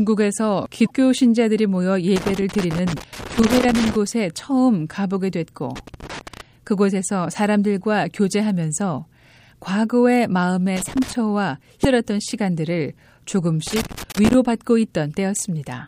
중국에서 기독교 신자들이 모여 예배를 드리는 교회라는 곳에 처음 가보게 됐고 그곳에서 사람들과 교제하면서 과거의 마음의 상처와 힘들었던 시간들을 조금씩 위로받고 있던 때였습니다.